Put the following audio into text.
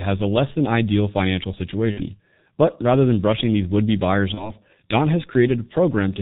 has a less than ideal financial situation. But rather than brushing these would be buyers Don has created a program to